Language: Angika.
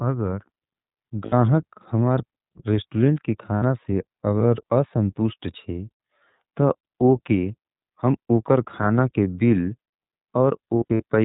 अगर ग्राहक हमार रेस्टुजन्ट के खाना से अगर असंतूष्ट छे, तो हम उकर खाना के बिल और उकर